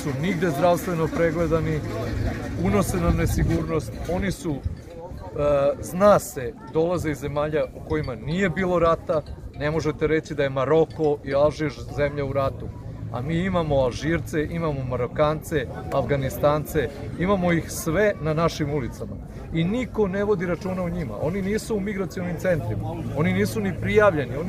nigde zdravstveno pregledani, unose nam nesigurnost, oni su, e, zna se, dolaze iz zemalja u kojima nije bilo rata, ne možete reći da je Maroko i Alžir zemlja u ratu. A mi imamo Alžirce, imamo Marokance, Afganistance, imamo ih sve na našim ulicama. I niko ne vodi računa o njima. Oni nisu u migracijalnim centrima, oni nisu ni prijavljeni, oni